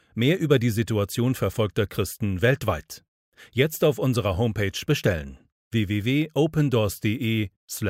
mehr über die Situation verfolgter Christen weltweit. Jetzt auf unserer Homepage bestellen www.opendoors.de/magazin